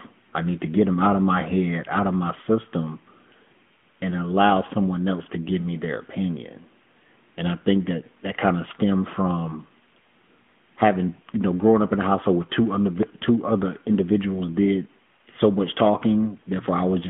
I need to get them out of my head, out of my system, and allow someone else to give me their opinion. And I think that that kind of stemmed from having, you know, growing up in a household with two, under, two other individuals did so much talking. Therefore, I was